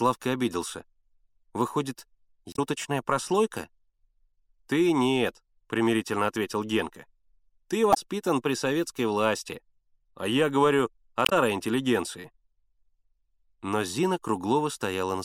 Славка обиделся. «Выходит, промежуточная прослойка?» «Ты нет», — примирительно ответил Генка. «Ты воспитан при советской власти. А я говорю о старой интеллигенции». Но Зина Круглова стояла на